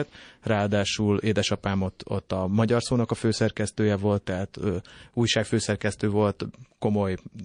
ráadásul édesapám ott, ott a Magyar Szónak a főszerkesztője volt, tehát ő, újság főszerkesztő volt, komoly,